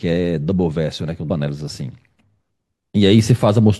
que é double vessel, né? que são panelas assim. E aí você faz a mostura,